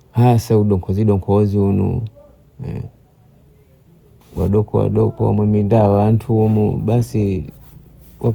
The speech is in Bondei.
hasa udokozi dokozo unu wadokoadokoa mwimi nda wantu hunu basi